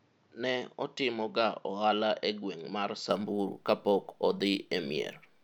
ne otimo ga ohala e gweng' mar samburu kapok odhi e mier